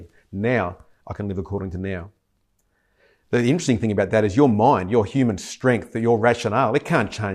Now, I can live according to now. The interesting thing about that is your mind, your human strength, your rationale, it can't change